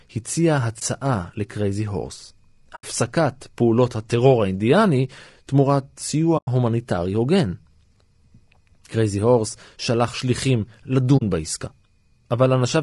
הציע הצעה לקרייזי הורס. הפסקת פעולות הטרור האינדיאני תמורת סיוע הומניטרי הוגן. קרייזי הורס שלח שליחים לדון בעסקה. אבל אנשיו